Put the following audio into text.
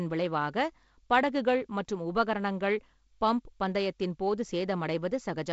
விளைவாக, படகுகள் மற்றும் உபகரணங்கள் பம்ப் பந்தயத்தின் போது சேதமடைவது சகஜம்.